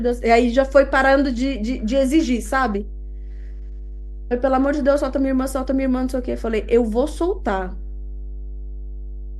Deus. E aí já foi parando de, de, de exigir, sabe? Foi, pelo amor de Deus, solta minha irmã, solta minha irmã, não sei o quê. Eu falei, eu vou soltar.